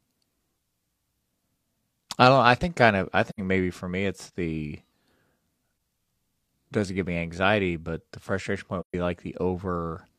I don't. I think kind of. I think maybe for me, it's the doesn't give me anxiety, but the frustration point be like the over,